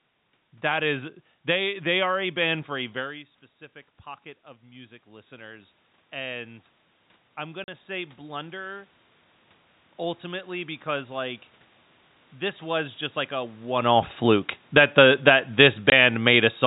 that is they they are a band for a very specific pocket of music listeners and i'm going to say blunder ultimately because like this was just like a one-off fluke that the that this band made a